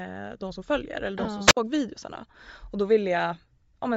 eh, de som följer eller de som såg videosarna. Och då ville jag ja, men